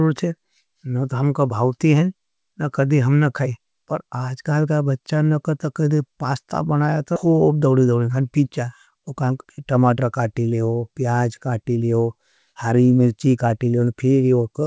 है, नहीं तो हम को भावती हैं, नहीं कदी हम न खाई, पर आजकल का बच्चा न करता। कदी पास्ता बनाया तो, खोब दोड़ी दोड़ी, खाण पीजा, वो काम टमाटरा काटी लेओ, प्याज काटी लेओ। हरी मिर्ची काटी